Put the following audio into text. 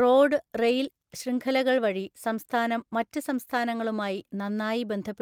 road, rail ശൃംഖലകൾ വഴി സംസ്ഥാനം മറ്റ് സംസ്ഥാനങ്ങളുമായി നന്നായി